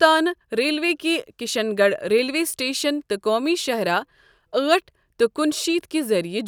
railway كہِ Kishangarh railway station تہٕ قومی شاہِراہ أٹھ تہٕ کنہٕ شیت کہِ ذٔریعہِ